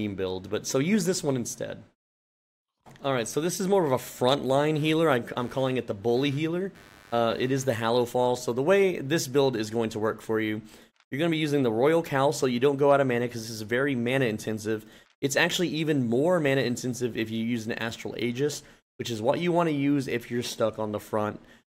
meme build. But so use this one instead. All right, so this is more of a frontline healer. I, I'm calling it the bully healer. Uh, it is the Hallowfall. So the way this build is going to work for you, you're going to be using the Royal Cowl so you don't go out of mana because this is very mana intensive. It's actually even more mana intensive if you use an Astral Aegis, which is what you want to use if you're stuck on the front